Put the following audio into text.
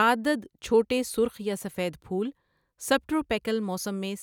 متعدد چھوٹے سرخ یا سفید پھول سبٹروپیکل موسم میں